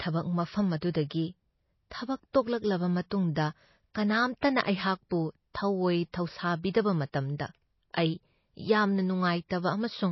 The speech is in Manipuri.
ꯊꯕꯛ ꯃꯐꯝ ꯑꯗꯨꯗꯒꯤ ꯊꯕꯛ ꯇꯣꯛꯂꯛꯂꯕ ꯃꯇꯨꯡꯗ ꯀꯅꯥꯝꯇꯅ ꯑꯩꯍꯥꯛꯄꯨ ꯊꯧꯋꯣꯏ ꯊꯧꯁꯥꯕꯤꯗꯕ ꯃꯇꯝꯗ ꯑꯩ ꯌꯥꯝꯅ ꯅꯨꯡꯉꯥꯏꯇꯕ ꯑꯃꯁꯨꯡ